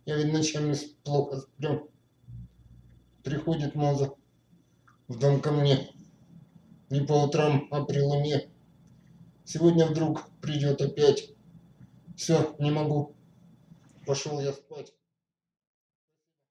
Я ведь ночами плохо сплю. Приходит маза в дом ко мне. Не по утрам, а при луне. Сегодня вдруг придет опять. Все, не могу. Пошел я спать. Спасибо.